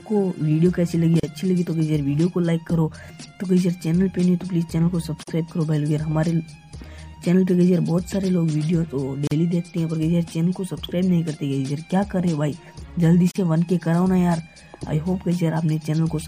आपको वीडियो कैसी लगी अच्छी लगी तो गईजर वीडियो को लाइक करो तो गईजर चैनल पर नहीं तो प्लीज़ चैनल को सब्सक्राइब करो भाई गईजर हमारे चैनल पे गईजर बहुत सारे लोग वीडियो तो डेली देखते हैं पर गईजर चैनल को सब्सक्राइब नहीं करते गईजर क्या करें भाई जल्दी से वन के कराओ ना यार आई होप गई यार आपने चैनल को